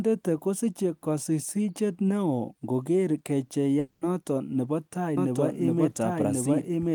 Tete kosiche kosichsichet neo ngoger kecheiyat noton nebo tai nebo emetab Brazil